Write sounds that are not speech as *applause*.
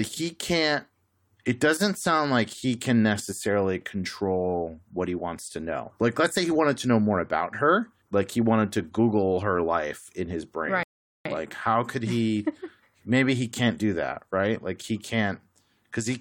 he can't it doesn't sound like he can necessarily control what he wants to know. Like let's say he wanted to know more about her, like he wanted to google her life in his brain. Right. Like how could he *laughs* maybe he can't do that, right? Like he can't because he